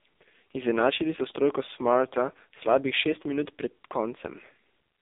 Izenačili so s trojko Smarta slabih šest minut pred koncem.